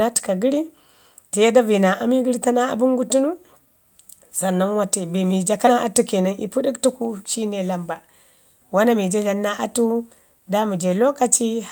naa təka gəri tiye da vəyi naa ami gəri, ta naa abən gu tənu sannan mate be mii ja naa atu kenan ii pədək tuku shine lamba. Wana miija dlamu naa atu da mi ja lokaci